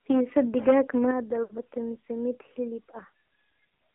pizza digag maa dalbate mise mid hilib ahh